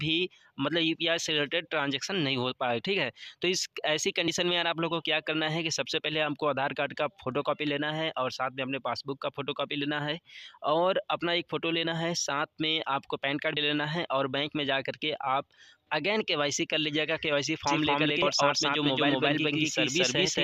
भी मतलब यू से रिलेटेड ट्रांजेक्शन नहीं हो पाएगा ठीक है तो इस ऐसी कंडीशन में यार आप लोगों को क्या करना है कि सबसे पहले आपको आधार कार्ड का फ़ोटो कापी लेना है और साथ में अपने पासबुक का फ़ोटो कापी लेना है और अपना एक फ़ोटो लेना है साथ में आपको पैन कार्ड ले लेना है और बैंक में जा के आप अगेन के कर लीजिएगा के फॉर्म लेकर के और साथ में जो मोबाइल बैंकिंग की सर्विस है ठीक